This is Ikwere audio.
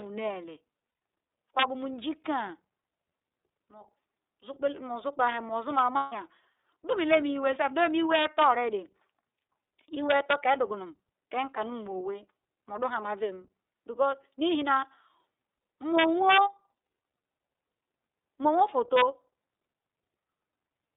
ovu-ne-eli n wagwu njicea nu nmuosukpa nhe nmasu ma-mayia ndumenem iweself. ndule iwe-eto already. iwe-eto kedugumum kenka nu mowe maodokama vem because ihena nmeowon umo-owophoto